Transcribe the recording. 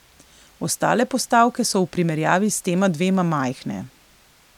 Ostale postavke so v primerjavi s tema dvema majhne.